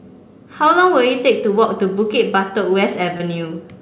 how long will it take to walk to Bukit Batok West Avenue